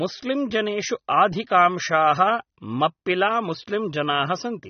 मुस्लिंजनेुषु आधिकांशाः मप्पिलामुस्लिंजनाः सन्ति ।